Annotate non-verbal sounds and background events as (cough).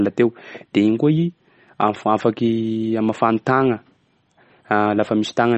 teo. De igny koa i af- afaky amafan'ny tagna (hesitation) lafa misy tagnany